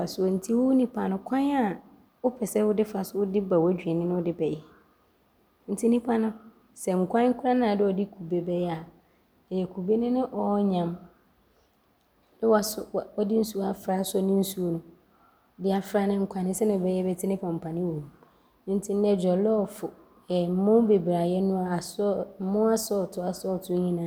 mfasoɔ nti wo nnipa no kwan a wopɛ sɛ wode fa so, wode ba w’aduane mu a ne wode bɛyɛ nti nnipa no, sɛ nkwan koraa ne adɛ ɔde kube bɛyɛ a, ɔyɛ kube no ne ɔɔnyam ne ɔde nsuo afra asɔne nsuo no de afra ne nkwan sɛdeɛ ɔbɛyɛ a ɔbɛte ne pampane wom nti nnɛ jɔlɔɔfo ne mmoo bebree a yɛɛnoa, mmoo asɔɔto asɔɔto nyinaa,